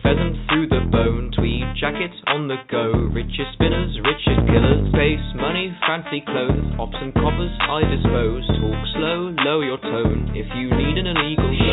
pheasant through the bone. Tweed jacket on the go, richest spinners, richest killers. Base money, fancy clothes, ops and coppers I dispose. Talk slow, lower your tone if you need an illegal lie